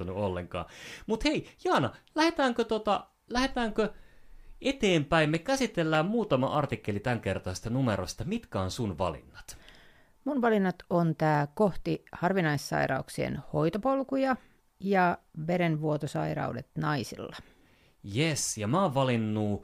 ollenkaan. Mutta hei, Jaana, lähdetäänkö, tota, lähdetäänkö eteenpäin? Me käsitellään muutama artikkeli kertaista numerosta. Mitkä on sun valinnat? Mun valinnat on tämä kohti harvinaissairauksien hoitopolkuja – ja verenvuotosairaudet naisilla. Yes, ja mä oon valinnut